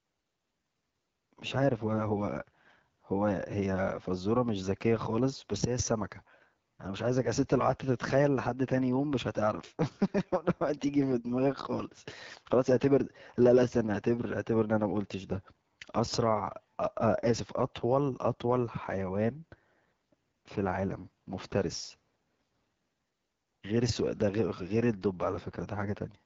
مش عارف هو هو هو هي فزورة مش ذكية خالص بس هي السمكة انا مش عايزك يا ست لو قعدت تتخيل لحد تاني يوم مش هتعرف ولا تيجي في دماغك خالص خلاص اعتبر لا لا استنى اعتبر اعتبر ان انا ما قلتش ده أسرع أ- أ- آسف أطول أطول حيوان في العالم مفترس غير السو... ده غير غير الدب على فكرة ده حاجة تانية